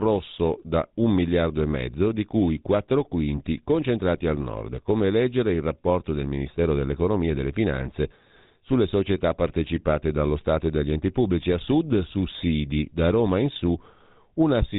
rosso da un miliardo e mezzo, di cui quattro quinti concentrati al nord. Come leggere il rapporto del Ministero dell'Economia e delle Finanze sulle società partecipate dallo Stato e dagli enti pubblici. A sud sussidi, da Roma in su un